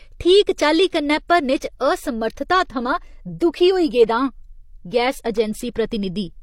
ठीक चाल्ली कन्नै भरने च असमर्थता थमां दुखी होई गेदा आं। गैस अजैंसी प्रतिनिधि